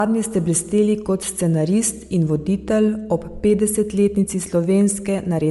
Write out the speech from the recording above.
ste blesteli kot scenarist in voditelj ob petdesetletnici slovenske